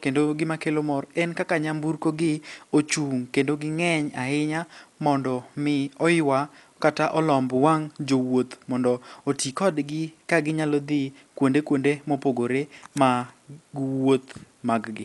kendo gimakelo mor en kaka nyamburkogi ochung' kendo ging'eny ahinya mondo mi oywa kata olomb wang' jowuoth mondo oti kodgi kaginyalo dhi kuonde kuonde mopogore mag wuoth maggi.